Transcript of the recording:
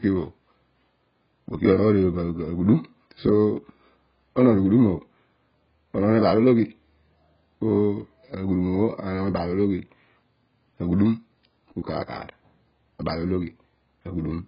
orolio ma aghudum so aghum o puna nogho mebaalologhi. Aghudum apu kaar kaar ebaalologhi aghudum